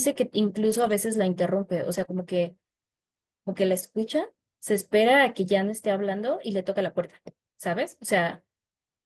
dice que incluso a veces la interrumpe, o sea, como que o que la escucha, se espera a que ya no esté hablando y le toca la puerta, ¿sabes? O sea,